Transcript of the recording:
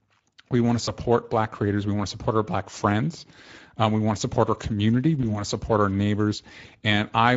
We want to support Black creators, we want to support our Black friends. Um, we want to support our community. We to support our neighbors, and I